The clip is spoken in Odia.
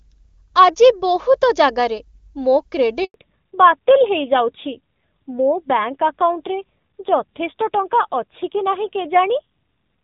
ଆଜି ବହୁତ ଜାଗାରେ ମୋ' କ୍ରେଡିଟ୍ ବାତିଲ୍ ହେଇ ଯାଉଛି । ମୋ ବ୍ୟାଙ୍କ୍ ଆକାଉଣ୍ଟରେ ଯଥେଷ୍ଟ ଟଙ୍କା ଅଛି କି ନାହିଁ କେଜାଣି ।